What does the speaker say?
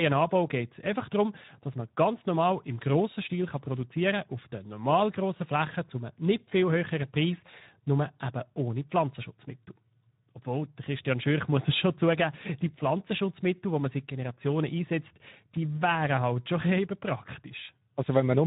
Anbau geht es einfach darum, dass man ganz normal im grossen Stil kann produzieren auf den normal grossen Flächen zu einem nicht viel höheren Preis, nur eben ohne Pflanzenschutzmittel. Obwohl, Christian Schürch muss es schon zugeben, die Pflanzenschutzmittel, die man seit Generationen einsetzt, die wären halt schon eben praktisch. Also wenn man nur